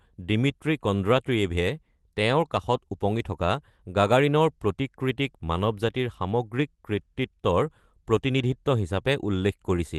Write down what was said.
Dmitry কণ্ড্ৰাটিয়েভে তেওঁৰ কাষত ওপঙি থকা গাগাৰিনৰ প্ৰতিকৃতিক ‘মানৱ জাতিৰ সামগ্ৰিক’ কৃতিত্বৰ প্ৰতিনিধিত্ব হিচাপে উল্লেখ কৰিছিল।